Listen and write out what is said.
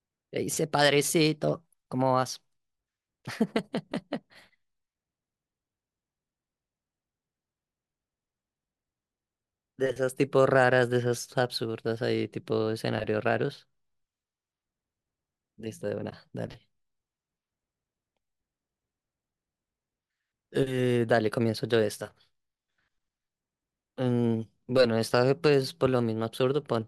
Le dice, padrecito, ¿cómo vas? De esas tipos raras, de esas absurdas, ahí tipo escenarios raros. Listo, de una, dale. Eh, dale, comienzo yo esta. Mm, bueno, esta pues por lo mismo absurdo, ponte